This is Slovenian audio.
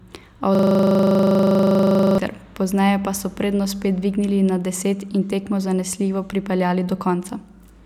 A hiter, pozneje pa so prednost spet dvignili nad deset in tekmo zanesljivo pripeljali do konca.